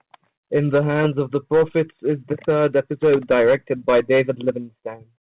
"In the Hands of the Prophets" is the third episode directed by David Livingston.